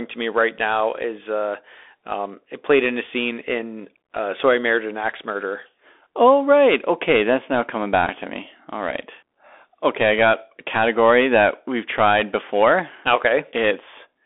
to me right now is uh, um, it played in a scene in uh, "So I Married an Axe Murder." Oh right, okay, that's now coming back to me. All right, okay, I got a category that we've tried before. Okay, it's